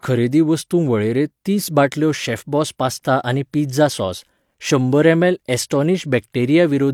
खरेदी वस्तू वळेरेंत तीस बाटल्यो शेफबॉस पास्ता आनी पिझ्झा सॉस, शंबर एम एल ॲस्टोनिश बॅक्टेरिया विरोधी